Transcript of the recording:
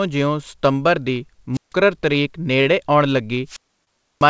ਜਿਉਂ-ਜਿਉਂ ਸਤੰਬਰ ਦੀ ਮੁਕਰਰ ਤਰੀਕ ਨੇੜੇ ਆਉਣ ਲੱਗੀ,